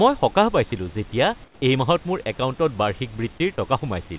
মই সকাহ পাইছিলো যেতিয়া এই মাহত মোৰ একাউণ্টত বাৰ্ষিক বৃত্তিৰ টকা সোমাইছিল।